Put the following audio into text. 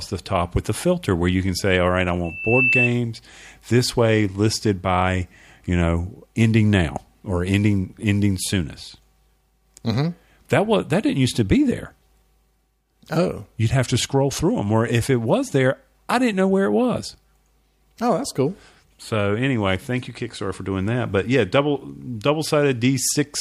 the top with the filter where you can say, all right, I want board games this way listed by, you know, ending now or ending ending soonest. Mm-hmm. That was that didn't used to be there. Oh, you'd have to scroll through them, or if it was there, I didn't know where it was. Oh, that's cool. So anyway, thank you Kickstarter for doing that. But yeah, double double sided D six.